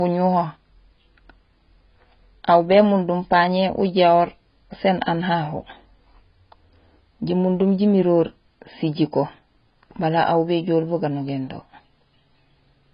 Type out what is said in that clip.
buñuho, aw bémundum pañé ujahoor sén aan hahu, jimundum jimiroor sijiko bala aw béjool buganogéén do.